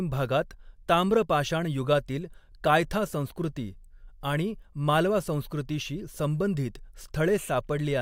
भागात ताम्रपाषाण युगातील कायथा संस्कृती आणि मालवा संस्कृतीशी संबंधित स्थळे सापडली